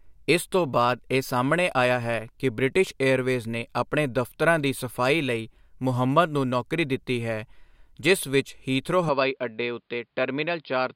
ਇਸ ਤੋਂ ਬਾਅਦ ਇਹ ਸਾਹਮਣੇ ਆਇਆ ਹੈ ਕਿ ਬ੍ਰਿਟਿਸ਼ ਏਅਰਵੇਜ਼ ਨੇ ਆਪਣੇ ਦਫ਼ਤਰਾਂ ਦੀ ਸਫਾਈ ਲਈ ਮੁਹੰਮਦ ਨੂੰ ਨੌਕਰੀ ਦਿੱਤੀ ਹੈ, ਜਿਸ ਵਿੱਚ ਹੀਥਰੋ ਹਵਾਈ ਅੱਡੇ ਉੱਤੇ ਟਰਮੀਨਲ ਚਾਰ